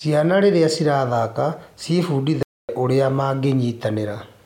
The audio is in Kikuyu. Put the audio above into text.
Ciana rĩrĩa cirathaka ciĩbundithagia ũrĩa mangĩnyitanĩra.